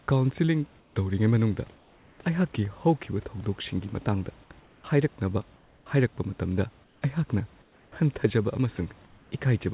counselling ꯇꯧꯔꯤꯉꯩ ꯃꯅꯨꯡꯗ ꯑꯩꯍꯥꯛꯀꯤ ꯍꯧꯈꯤꯕ ꯊꯧꯗꯣꯛꯁꯤꯡꯒꯤ ꯃꯇꯥꯡꯗ ꯍꯥꯢꯔꯛꯅꯕ ꯍꯥꯏꯔꯛꯄ ꯃꯇꯝꯗ ꯑꯩꯍꯥꯛꯅ ꯍꯟꯊꯖꯕ ꯑꯃꯁꯨꯡ ꯏꯀꯥꯏꯖꯕ